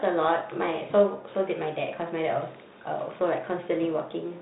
a lot my so so did my dad cause my dad was uh also like constantly working